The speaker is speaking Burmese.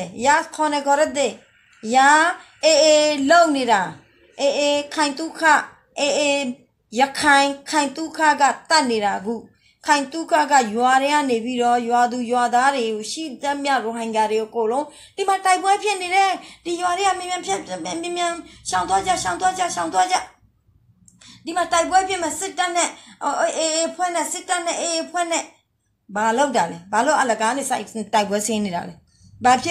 ইয়া খনে ঘরে দে ইয়া এ এ লও নিরা এ এ খাই তু খা এ এ ইয়া খাই খাই তু খা গা তা নিরা গু ခိုင်တုခကရွာတွေကနေပြီးတော့ရွာသူရွာသားတွေကိုရှိသမျှရိုဟင်ဂျာတွေကိုအကုန်လုံးဒီမှာတိုက်ပွဲဖြစ်နေတဲ့ဒီရွာတွေကမြ мян ဖြတ်မြ мян ရှောင်သွားကြရှောင်သွားကြရှောင်သွားကြဒီမှာတိုက်ပွဲဖြစ်မဲ့စစ်တပ်နဲ့အေးအေးဖွဲ့နဲ့စစ်တပ်နဲ့အေးအေးဖွဲ့နဲ့ဘာလောက်တာလဲဘာလို့အလကားနေစိုက်တိုက်ပွဲဆင်းနေတာလဲဘာဖြစ